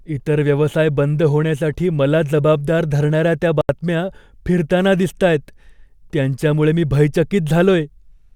इतर व्यवसाय बंद होण्यासाठी मला जबाबदार धरणाऱ्या त्या बातम्या फिरताना दिसतायत, त्यांच्यामुळे मी भयचकित झालोय.